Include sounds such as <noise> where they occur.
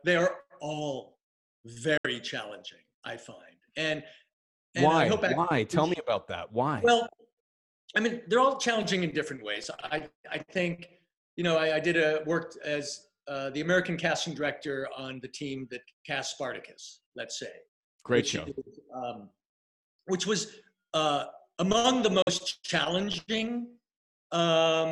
they are all very challenging. I find and, and why I I why tell <laughs> me about that why well I mean, they're all challenging in different ways. I, I think, you know, I, I did a worked as uh, the American casting director on the team that cast Spartacus. Let's say great show, um, which was uh, among the most challenging um,